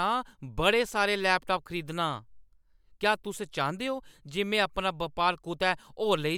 बड़े सारे लैपटाप खरीदनां। क्या तुस चांह्‌दे ओ जे मैं अपना बपार कुतै होर लेई